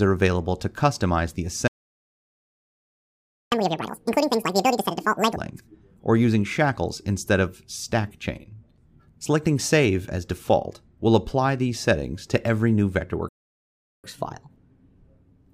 are available to customize the assembly of your bridles, including things like the ability to set a default leg length, or using shackles instead of stack chain. Selecting Save as default will apply these settings to every new Vectorworks file.